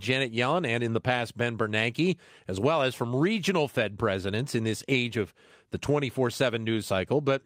Janet Yellen and in the past Ben Bernanke, as well as from regional Fed presidents in this age of the 24 7 news cycle. But